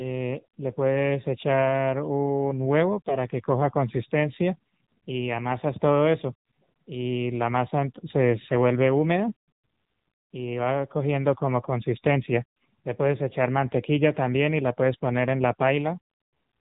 eh, le puedes echar un huevo para que coja consistencia y amasas todo eso. Y la masa ent- se, se vuelve húmeda y va cogiendo como consistencia. Le puedes echar mantequilla también y la puedes poner en la paila